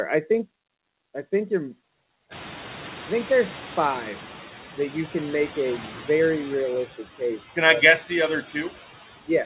I think I think you're I think there's five that you can make a very realistic case. Can I guess the other two? Yeah.